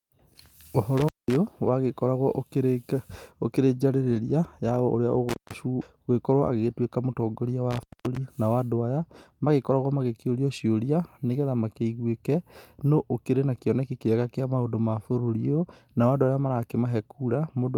Ũhoro wa gĩkoragwo ũkĩrĩ njarĩrĩria ya ũrĩa ũgũgĩthurwo gũkorwo agĩgĩtuĩka mũtongoria wa Nao andũ aya magĩkoragwo magĩkĩũria ciũria nĩ getha makĩiguĩke nũũ ũkĩrĩ na kĩoneki kĩega kĩa maũndũ ma bũrũri ũyũ. Nao andũ arĩa marakĩmahe kura mũndũ